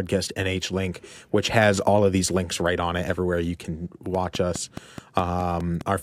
podcast NH link, which has all of these links right on it everywhere you can watch us, um, our